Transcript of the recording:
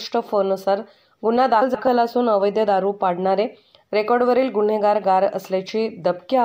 फनुसार गुन्हा दाखल झाला असून अवैध दारू पाडणारे रेकॉर्डवरील गुन्हेगार गार असल्याची दबकी